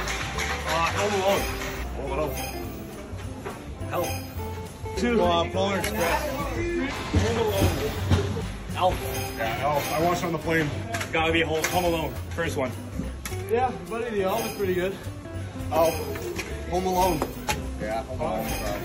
Uh, Home Alone. Home Alone. Help. Two. Uh, Polar Express. Home Alone. Elf. Yeah, Elf. I watched it on the plane. Gotta be Home Alone. First one. Yeah, Buddy the Elf is pretty good. Elf. Home Alone. Yeah, Home Alone